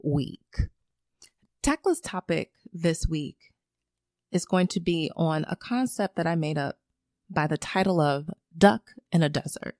week. Tactless topic this week is going to be on a concept that I made up by the title of Duck in a Desert.